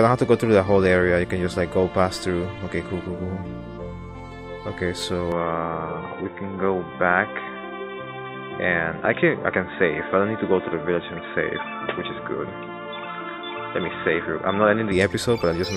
I don't have to go through the whole area, you can just like go past through. Okay, cool, cool, cool. Okay, so uh, we can go back and I can I can save. I don't need to go to the village and save, which is good. Let me save. I'm not ending the episode, but I'm just